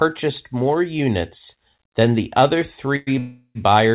purchased more units than the other three buyers